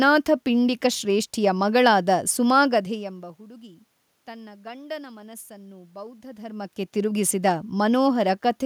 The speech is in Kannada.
ಅನಾಥಪಿಂಡಿಕಶ್ರೇಷ್ಠಿಯ ಮಗಳಾದ ಸುಮಾಗಧೆಯೆಂಬ ಹುಡುಗಿ ತನ್ನ ಗಂಡನ ಮನಸ್ಸನ್ನು ಬೌದ್ಧಧರ್ಮಕ್ಕೆ ತಿರುಗಿಸಿದ ಮನೋಹರ